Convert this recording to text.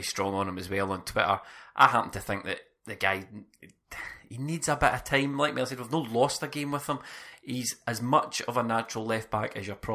strong on him as well on Twitter. I happen to think that the guy he needs a bit of time. Like me, I said, we've not lost a game with him. He's as much of a natural left back as you're